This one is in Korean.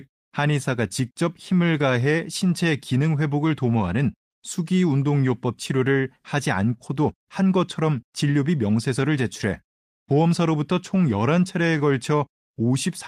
한의사가 직접 힘을 가해 신체 기능 회복을 도모하는 수기운동요법 치료를 하지 않고도 한 것처럼 진료비 명세서를 제출해 보험사로부터 총 11차례에 걸쳐 54만